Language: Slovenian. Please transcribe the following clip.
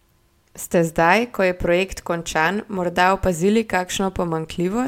Ste zdaj, ko je projekt končan, morda opazili kakšno pomanjkljivost?